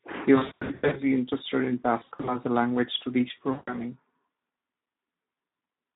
He was particularly interested in Pascal as a language to teach programming.